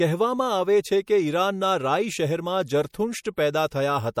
કહેવામાં આવે છે કે ઈરાનના રાઇ શહેરમાં જરથુંષ્ટ પેદા થયા હતા.